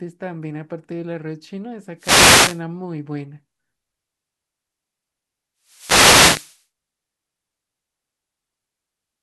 también, aparte del arroz chino, esa carne suena muy buena. Sí,